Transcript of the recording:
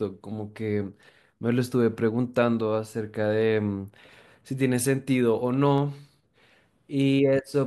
como que me lo estuve preguntando acerca de mm, si tiene sentido o no y eso